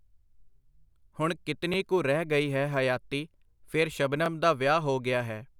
ਹੁਣ ਕਿਤਨੀ ਕੁ ਰਹਿ ਗਈ ਹੈ ਹਯਾਤੀ? ਫੇਰ, ਸ਼ਬਨਮ ਦਾ ਵਿਆਹ ਹੋ ਗਿਆ ਹੈ.